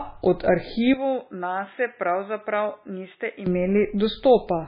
do arhivov Nase pavzaprav niste imeli dostopa.